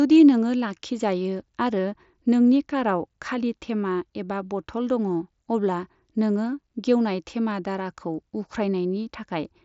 जुदि नोङो लाखिजायो आरो नोंनि काराव खालि थेमा एबा बथल दङ, अब्ला नोङो गेवनाय थेमा दाराखौ उख्रायनायनि थाखाय